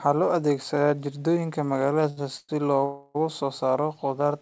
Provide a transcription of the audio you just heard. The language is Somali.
Waxaa loo adeegsadaa jardiinooyinka magaalada si loogu soo saaro khudaarta